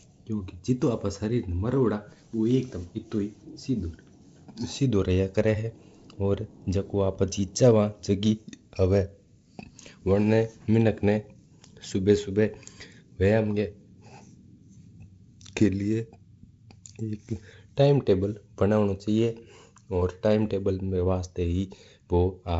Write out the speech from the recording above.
Time table बना लेवणो चाइजा सुबह सुबह जल्दी उठो और करो।